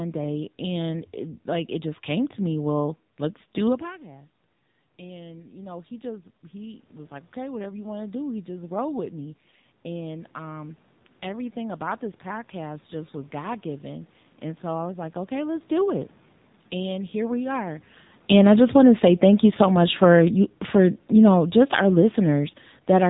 one day and it, like it just came to me, well, let's do a podcast and you know he just he was like okay whatever you want to do he just rolled with me and um everything about this podcast just was god-given and so i was like okay let's do it and here we are and i just want to say thank you so much for you for you know just our listeners that are